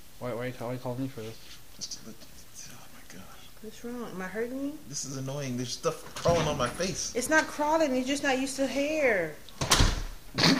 Why, why are you calling me for this? What's wrong? Am I hurting you? This is annoying. There's stuff crawling on my face. It's not crawling. You're just not used to hair. oh